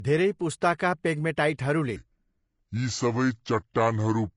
धेरै पुस्ताका पेग्मेटाइटहरूले यी सबै चट्टानहरू